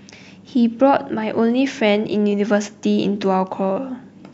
he brought my only friend in university into our quarrel